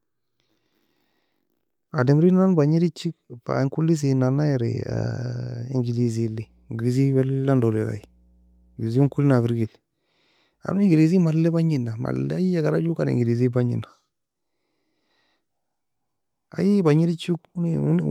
Ademri nan banged echi an kulisei nan na eri English eli Eglish welan dolir aye english kuli nanga firgir لان English ka bangina malla ayi agara jokan English ka bagnina. Aie bangid echi kony uni